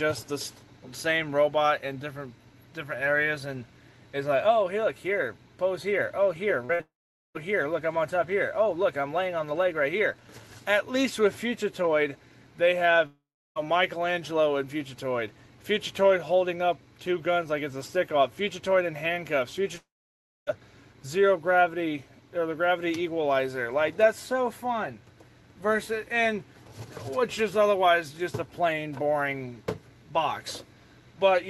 just the same robot in different different areas and it's like, oh, hey look, here, pose here, oh, here, wrench here, look, I'm on top here, oh, look, I'm laying on the leg right here. At least with Fugitoid, they have, know, Michelangelo and Fugitoid. Fugitoid holding up two guns like it's a stick off. Fugitoid in handcuffs. Fugitoid zero gravity or the gravity equalizer. Like that's so fun. Versus and which is otherwise just a plain boring box. But